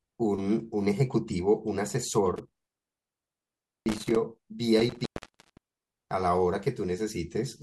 un, un ejecutivo, un asesor servicio VIP a la hora que tú necesites,